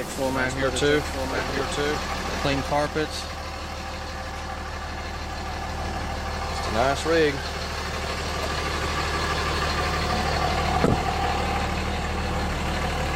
nice WeatherTech mat here too clean carpets. It's a nice rig.